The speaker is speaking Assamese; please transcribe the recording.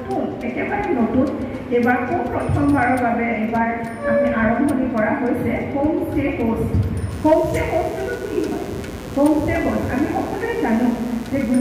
নতুন একেবাৰে নতুন এইবাৰ পোন প্ৰথমবাৰৰ বাবে এইবাৰ আমি আৰম্ভণি কৰা হৈছে home stay host home stay হোষ্টটো কি হয় হোম ষ্টে হোষ্ট আমি সকলোৱে জানো যে